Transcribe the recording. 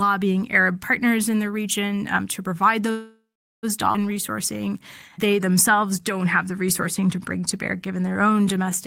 lobbying Arab partners in the region um, to provide those dollars and resourcing. They themselves don't have the resourcing to bring to bear given their own domestic